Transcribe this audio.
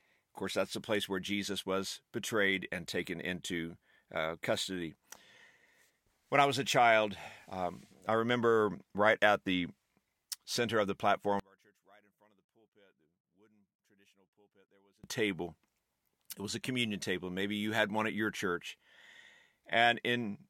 Of course, that's the place where Jesus was betrayed and taken into uh, custody. When I was a child, um, I remember right at the center of the platform of our church, right in front of the pulpit, the wooden traditional pulpit, there was a table it was a communion table. Maybe you had one at your church. And